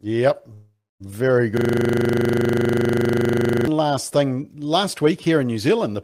Yep, very good last thing. Last week here in New Zealand, the